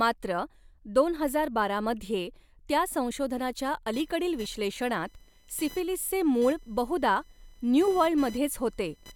मात्र, दोन हजार बारा मध्ये त्या संशोधनाच्या अलीकडील विश्लेषणात, सिफिलीसचे मूळ बहुदा न्यू वर्ल्डमध्येच होते